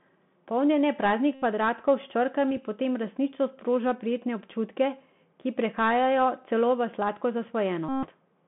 Polnjenje praznih kvadratkov s črkami potem resnično sproža prijetne občutke, ki prehajajo celo v sladko zasvojenost.